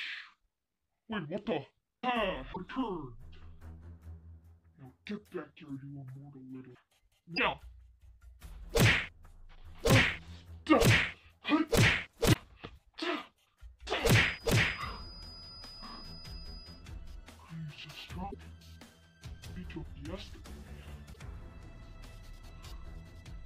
Wait, what the? I ah, returned. Get back here, you immortal little... No! so strong. He took yesterday.